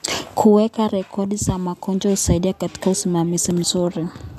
Kuweka rekodi za magonjwa husaidia katika usimamizi mzuri.